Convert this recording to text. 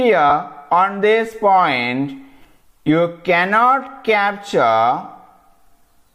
here on this point you cannot capture